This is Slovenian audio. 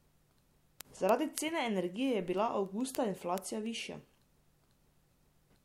Zaradi cen energije je bila avgusta inflacija višja.